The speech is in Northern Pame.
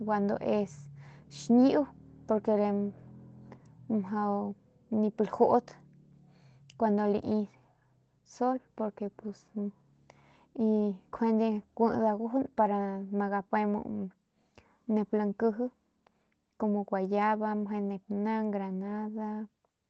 es xñiu es porque nip lajut kun lai y njuande kui dagujun para que ma gape nep nkiji como guayaba meje nep granada